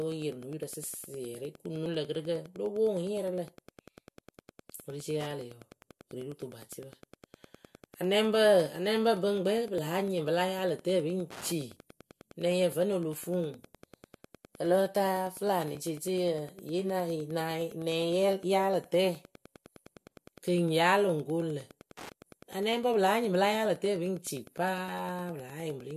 yɩrɩ no yurǝ sɩsɩrɩ kɨŋ nuŋ lǝ kɨrɨkǝ olo pwo ŋwɨ ŋ yɩrɩ lǝ perecee yaalɩ wɔɔ wɨ ri rɨ tukpatɩʊ anɛŋbǝ bɨŋkpɛ pɨla nyɩŋ pɨla yaalɨ tɛ pɨ ci nɛŋyǝ vǝnɨŋ olo fuu ŋwɨ ǝ láa fɨlani ceeceeyǝ nyiye na yɩrɩ nɛŋ yɛlɩ yaalɨ tɛ kɨ ŋ yaalɨ ŋwɨ ŋ koonu lǝ anɛŋbǝ pɨ láa nyɩŋ pɨ la yaalɨ tǝɛ pɨŋ ci paa pɨla nyɩŋ ŋwɨ bɨŋ